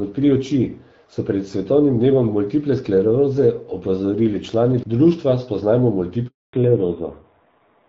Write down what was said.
odpri oči, so pred svetovnim dnevom multiple skleroze opozorili člani društva Spoznajmo multiplo sklerozo.